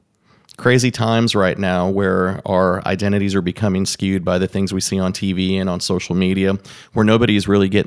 crazy times right now where our identities are becoming skewed by the things we see on TV and on social media where nobody is really getting